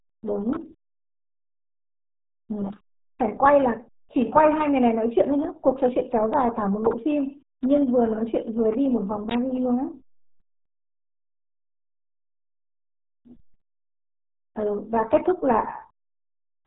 đúng ừm, cảnh quay là chỉ quay hai người này nói chuyện thôi nhá cuộc trò chuyện kéo dài cả một bộ phim nhưng vừa nói chuyện vừa đi một vòng Paris luôn á ừ, và kết thúc là